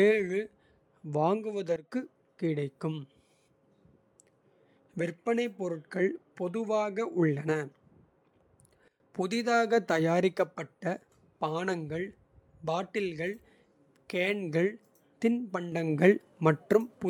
வாங்குவதற்குக். கிடைக்கும் விற்பனை பொருட்கள் பொதுவாக உள்ளன. புதிதாக தயாரிக்கப்பட்ட பானங்கள் பாட்டில்கள் கேன்கள். தின்பண்டங்கள் மற்றும்